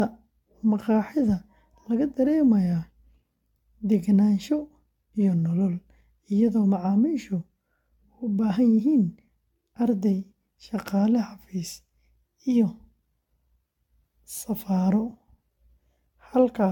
maqaaxida laga dareemayaa degganaansho iyo nolol, iyadoo macaamiisha u badan yihiin arday, shaqaale xafiis, iyo safarro, halkaas